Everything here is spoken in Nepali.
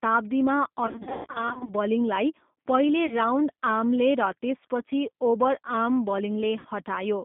शताब्दीमा अन्डरआर्म बलिङलाई पहिले राउन्डआर्मले र त्यसपछि ओभरआर्म बलिङले हटायो।